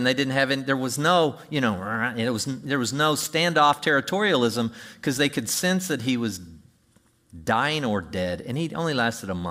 they didn't have any, there was no, you know, it was, there was no standoff territorialism because they could sense that he was dying or dead. And he only lasted a